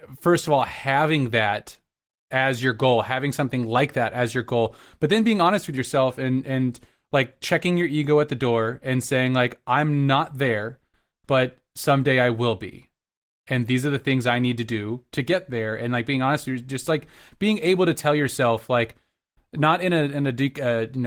first of all, having that as your goal, having something like that as your goal, but then being honest with yourself and and like checking your ego at the door and saying like I'm not there, but someday I will be and these are the things I need to do to get there. And like being honest, you're just like being able to tell yourself like not in a in a de- uh, you